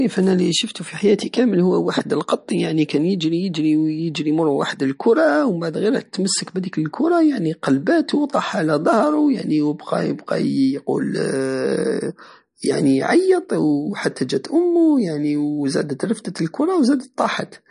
الي شفتو في حياتي كامل هو وحد القط يعني كان يجري يجري ويجري مور واحد الكرى ومبعد غير رح يتمسك بهديك الكرى يعني قلباتو وطاح على ضهرو وبقى- وبقى يقول يعني يعيط وحتى جات امو ويعني وزادت رفدت الكرى وزادت طاحت